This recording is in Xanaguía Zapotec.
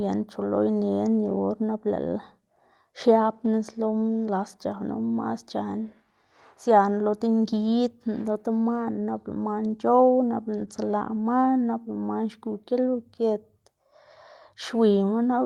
giend chu lo inená yu or nap lëꞌlá xiab nis loma nlas c̲h̲ak mas xc̲h̲aná sianá lo dengidná, lo demaꞌnná nap lëꞌ man c̲h̲ow nap lëꞌná tselaꞌ man, nap lëꞌ man xgu gilugit xwiyma nap